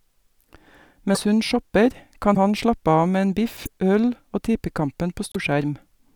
Mens hun shopper , kan han slappe av med en biff , øl og tippekampen på storskjerm.